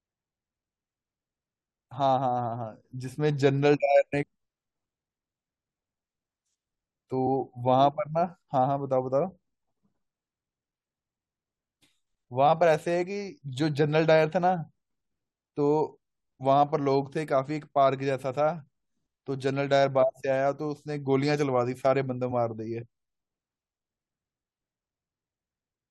हाँ हाँ हाँ हाँ जिसमें जनरल डायर ने गोलियां चलाई थी तो वहां पर ना हाँ हाँ बताओ बताओ वहां पर ऐसे है कि जो जनरल डायर था ना तो वहां पर लोग थे काफी एक पार्क जैसा था तो जनरल डायर बाहर से आया तो उसने गोलियां चलवा दी सारे बंदे मार दिए